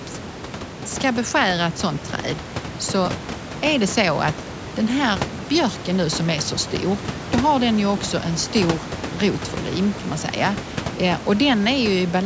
ska beskära ett sånt träd så är det så att den här björken nu som är så stor, då har den ju också en stor rotvolym kan man säga. Eh, och den är ju i